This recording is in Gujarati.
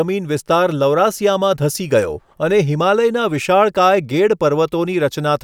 જમીન વિસ્તાર લૌરાસિયામાં ધસી ગયો અને હિમાલયના વિશાળકાય ગેડ પર્વતોની રચના